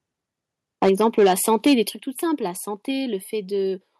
Par exemple, la santé, des trucs tout simples, la santé, le fait de,